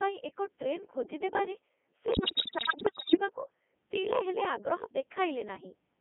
ପାଇଁ ଏକ ଟ୍ରେନ୍ ଖୋଜିଦେବାରେ ସେ ମୋତେ ସାହାଯ୍ୟ କରିବାକୁ ତିଳେ ହେଲେ ଆଗ୍ରହ ଦେଖାଇଲେ ନାହିଁ।